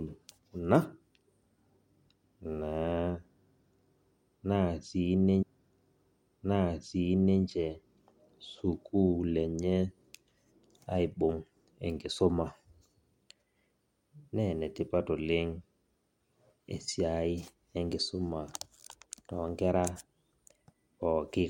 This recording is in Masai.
kuna na Sukul enye aibung enkisuma na enetipat oleng esiai enkisuma pookikata.